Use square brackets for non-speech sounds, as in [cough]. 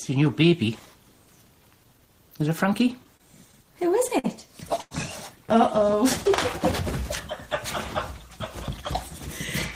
It's your new baby. Is it Frankie? Who is it? Uh-oh. [laughs]